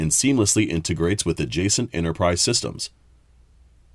and seamlessly integrates with adjacent enterprise systems.